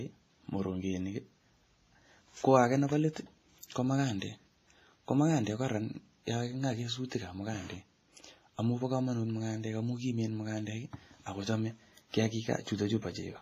morongenik, ko age nebo leet ii ko magandek, ko marandek ko kararan yan kaging'aa kesutik ab mugandek amun bo kamonut mugandek, amun kimen mugandek ako chome kiagik chuton bo chego